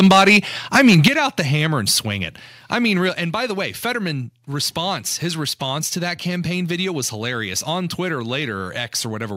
somebody, I mean, get out the hammer and swing it. I mean, real. And by the way, Fetterman response, his response to that campaign video was hilarious on Twitter later or X or whatever